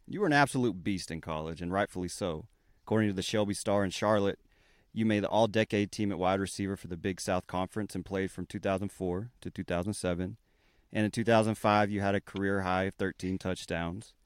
You were an absolute beast in college, and rightfully so. According to the Shelby Star in Charlotte, you made the all decade team at wide receiver for the Big South Conference and played from 2004 to 2007. And in 2005, you had a career high of 13 touchdowns.